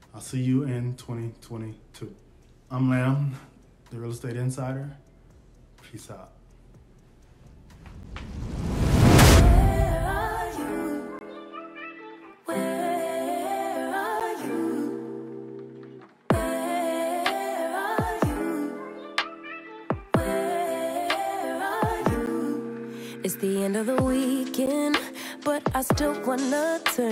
I'll see you in 2022. I'm Lamb. The Real Estate Insider. Peace out. It's the end of the weekend but I still wanna